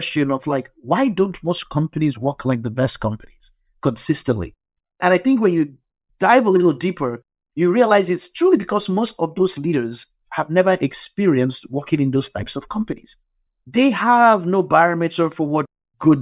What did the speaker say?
question of like, why don't most companies work like the best companies consistently? And I think when you dive a little deeper, you realize it's truly because most of those leaders have never experienced working in those types of companies. They have no barometer for what good